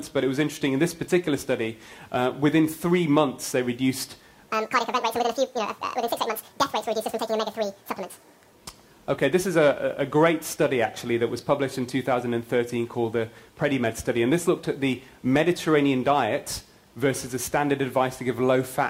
but it was interesting in this particular study, uh, within three months they reduced um, cardiac event rates, and within a few, you know, uh, within six or eight months, death rates were reduced just from taking omega-3 supplements. Okay, this is a, a great study actually that was published in 2013 called the PREDIMED study, and this looked at the Mediterranean diet versus a standard advice to give low-fat